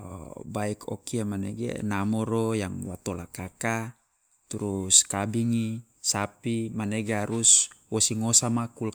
baik o kia manege, namoro yang wo tolaka ka, trus kabingi, sapi. Manege harus wo singosa ma